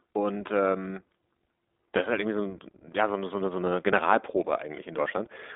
Und ähm, das ist halt irgendwie so, ein, ja, so, eine, so eine Generalprobe eigentlich in Deutschland.